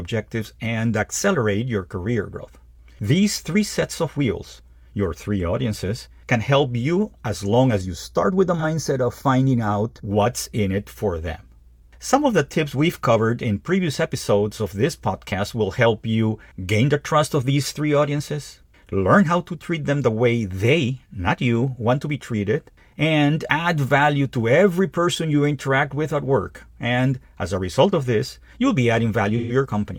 objectives and accelerate your career growth. These three sets of wheels, your three audiences, can help you as long as you start with the mindset of finding out what's in it for them. Some of the tips we've covered in previous episodes of this podcast will help you gain the trust of these three audiences, learn how to treat them the way they, not you, want to be treated, and add value to every person you interact with at work. And as a result of this, you'll be adding value your company.